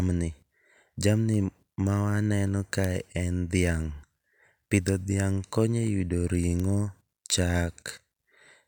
at the start.